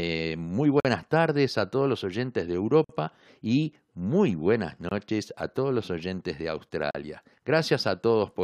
eh, muy buenas tardes a todos los oyentes de Europa y muy buenas noches a todos los oyentes de Australia. Gracias a todos por